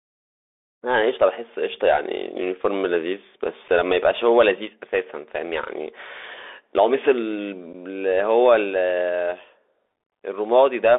يعني قشطة بحس قشطة يعني اليونيفورم لذيذ بس لما يبقاش هو لذيذ اساسا فاهم يعني القميص ال- اللي هو ال- الرمادي ده